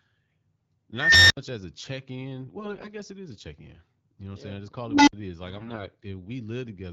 not much as a check in. Well, I guess it is a check in. You know what yeah. I'm saying? I just call it is. Like I'm mm-hmm. not. If we live together,